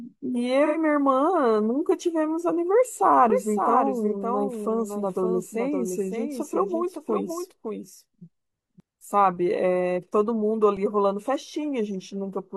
e eu minha irmã nunca tivemos aniversários, então na infância e na adolescência a gente sofreu muito com isso. sabe? É, todo mundo ali rolando festinha, a gente nunca